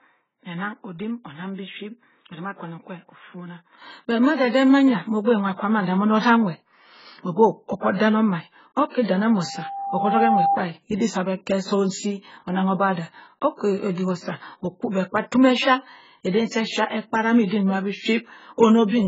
odim onnang biphyit osima kwannong kwa ofonah but onnadaden mayi obgh kwa ma ma da mo ozah nwett obo oko odanni omaa odik odanni oma osa azhk awett kpa ki odik sa be ket bi osi onnan obadah oki odik osa o ko bẹ aka tonni ephy aden eha ephy ekara kii biphyit onno obin